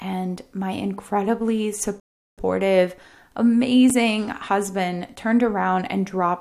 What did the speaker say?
And my incredibly supportive, amazing husband turned around and dropped